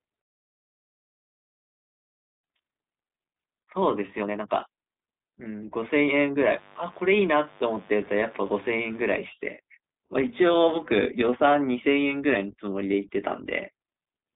そうですよね、なんかうん、5000円ぐらい。あ、これいいなって思ったやつはやっぱ5000円ぐらいして。まあ、一応僕予算2000円ぐらいのつもりで行ってたんで、